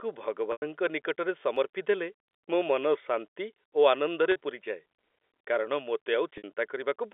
ଭଗବାନଙ୍କ ନିକଟରେ ସମର୍ପିଦେଲେ ମୋ' ମନ ଶାନ୍ତି ଓ ଆନନ୍ଦରେ ପୂରିଯାଏ, କାରଣ ମୋତେ ଆଉ ଚିନ୍ତା କରିବାକୁ